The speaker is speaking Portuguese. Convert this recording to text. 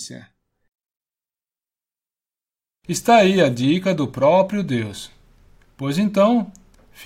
Está aí a dica do próprio Deus. Pois então,